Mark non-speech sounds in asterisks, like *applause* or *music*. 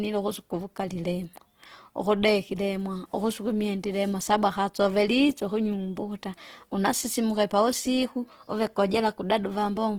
ili ukusuka uvukalileng'wa, ukudekire imwa, ukusuka imwenda ilemwa saba akatsovelitse ukunyumba ukuta, unasisimuka pavusiku, *noise* uvekojela kudadu uvambombo